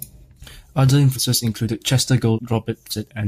Other influences included Chester Gould, Robert Fawcett and